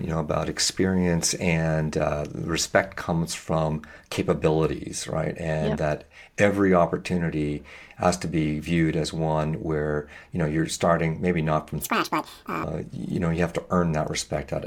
you know, about experience and uh, respect comes from capabilities, right? And that every opportunity has to be viewed as one where you know you're starting maybe not from scratch, but uh, you know you have to earn that respect at,